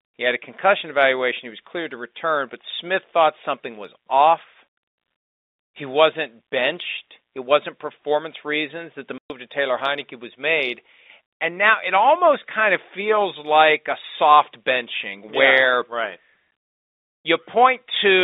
He had a concussion evaluation. He was cleared to return, but Smith thought something was off. He wasn't benched. It wasn't performance reasons that the move to Taylor Heinicke was made. And now it almost kind of feels like a soft benching where yeah, right. you point to